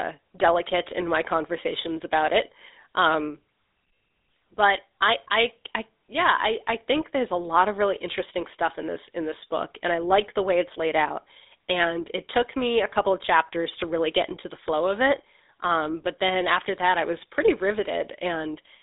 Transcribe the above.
delicate in my conversations about it. Um, but I, I, I, yeah, I, I think there's a lot of really interesting stuff in this in this book, and I like the way it's laid out. And it took me a couple of chapters to really get into the flow of it. Um, but then after that, I was pretty riveted, and